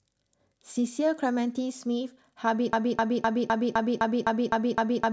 Cecil Clementi Smith Habib